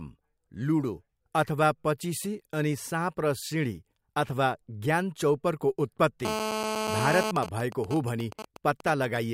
ludo अथवा पचिसी अनि साँप र सिँढी अथवा ज्ञान चौपरको उत्पत्ति भारतमा भएको हो भनी पत्ता लगाइएको